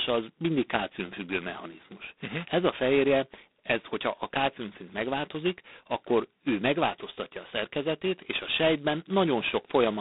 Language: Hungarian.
az mindig kálciumfüggő mechanizmus. Uh-huh. Ez a fehérje ez, hogyha a kálciumszint megváltozik, akkor ő megváltoztatja a szerkezetét, és a sejtben nagyon sok folyamatot